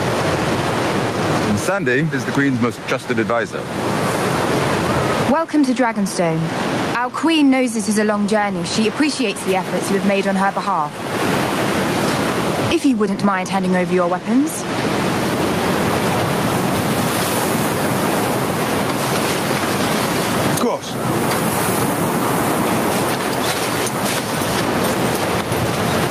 And Sandy is the Queen's most trusted advisor. Welcome to Dragonstone. Our Queen knows this is a long journey. She appreciates the efforts you have made on her behalf. If you wouldn't mind handing over your weapons. Of course.